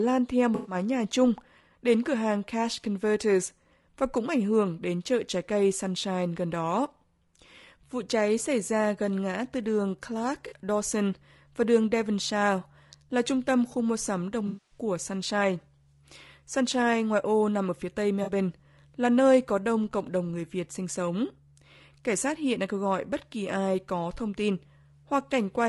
lan theo một mái nhà chung đến cửa hàng Cash Converters và cũng ảnh hưởng đến chợ trái cây Sunshine gần đó. Vụ cháy xảy ra gần ngã từ đường Clark Dawson và đường Devonshire là trung tâm khu mua sắm đông của Sunshine. Sunshine ngoại ô nằm ở phía tây Melbourne, là nơi có đông cộng đồng người Việt sinh sống. Cảnh sát hiện đang kêu gọi bất kỳ ai có thông tin hoặc cảnh quay